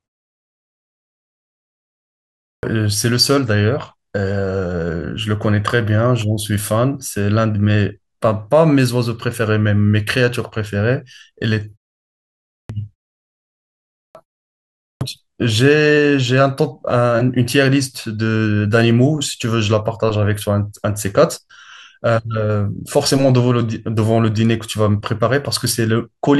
euh, c'est le seul d'ailleurs. Euh, je le connais très bien, j'en suis fan. C'est l'un de mes, pas, pas mes oiseaux préférés, mais mes créatures préférées. Elle est mimi. écoute, j'ai j'ai un temps un- une tier list de d'animaux. Si tu veux, je la partage avec toi, un, un de ces quatre. Euh, euh, forcément devant le, di- devant le dîner que tu vas me préparer parce que c'est le